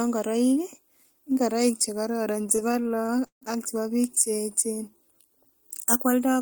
ingoraik chebo laak ak bik cheechen akoaldo